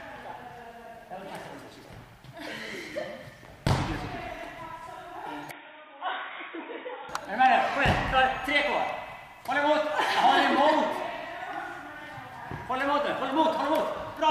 Är ni med nu? Kom igen, tre kvar. Håll emot, håll emot. Håll emot nu, håll emot, håll emot.